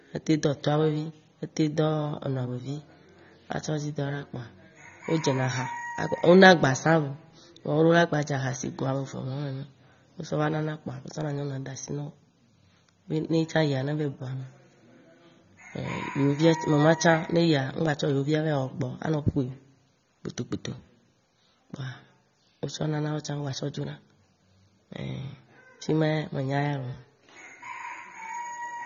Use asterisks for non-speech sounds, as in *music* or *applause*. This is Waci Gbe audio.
Etem dɔ tɔa be vi, etem dɔ nɔa be vi, atsɔ dzi dɔ cava kpoa *noise* wodzena aha wo na gba sã vɔ, vɔ wo ɖo la gba dze aha sie go ameve mɔwo nene, wotsɔva va nana kpoa wo tsɔna nyɔnua da asi nɔwo be ne yetsã yia ne va yi bu ame *noise* yewovia tsã mema tsã ne yia mgba va yi tsɔ yewo via tsɔ wɔ gbɔ anɔ ƒoe kpoto kpoto o. Kpoa wo tsɔ nana woawo tsã wo tsɔ dzona fima ya me nya eya *noise*